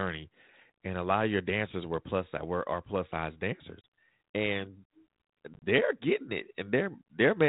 journey, and a lot of your dancers were plus size were are plus size dancers, and they're getting it, and they're they're man,